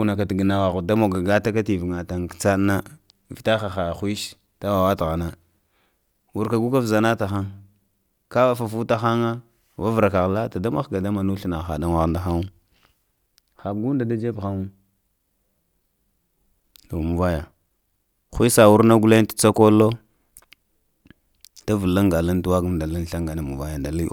ta gnawa ha da mogo gata ta ivunga tahan, vita haha hwesh tawa tuvna, wurka wurna vzhina tahan ka fadatahan vavraka lata da mhga da muna jathlana ha ha ɗa gwaha tahan ha guda da job hanwo to muvaya, hwesa wurna gulen, ta tsakolo ta vlaga lan galun tuwa ka da lun sla tomu vaya ghwisa wurna gulen ta dzakolo ta vul nda luŋ tuwaka nlgane dau